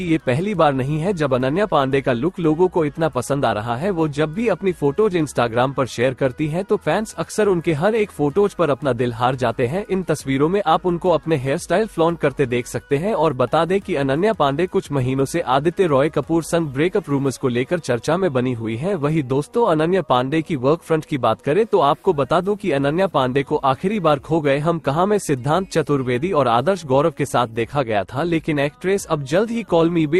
ये पहली बार नहीं है जब अनन्या पांडे का लुक लोगों को इतना पसंद आ रहा है वो जब भी अपनी फोटोज इंस्टाग्राम पर शेयर करती हैं तो फैंस अक्सर उनके हर एक फोटोज पर अपना दिल हार जाते हैं इन तस्वीरों में आप उनको अपने हेयर स्टाइल फ्लॉन करते देख सकते हैं और बता दें की अनन्या पांडे कुछ महीनों ऐसी आदित्य रॉय कपूर संग ब्रेकअप रूमर्स को लेकर चर्चा में बनी हुई है वही दोस्तों अनन्या पांडे की वर्क फ्रंट की बात करें तो आपको बता दूं कि अनन्या पांडे को आखिरी बार खो गए हम कहा में सिद्धांत चतुर्वेदी और आदर्श गौरव के साथ देखा गया था लेकिन एक एक्ट्रेस अब जल्द ही कॉल मी बे